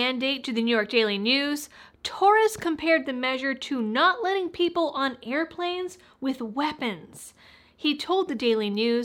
mandate to the New York Daily News, Torres compared the measure to not letting people on airplanes with weapons. He told the Daily News